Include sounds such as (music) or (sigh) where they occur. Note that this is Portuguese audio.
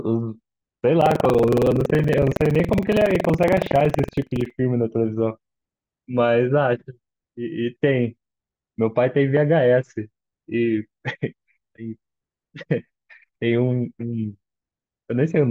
sei lá, co- eu não sei, nem- eu não sei nem como que ele, ele consegue achar esse tipo de filme na televisão, mas acha. E, e tem. Meu pai tem VHS e, (laughs) e tem um, um Eu nem sei o